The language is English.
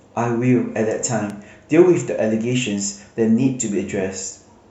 I will at that time deal with the allegations that need to be addressed